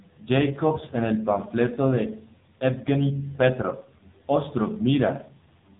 Jacobs en el panfleto de Evgeny Petrov "Ostrov mira".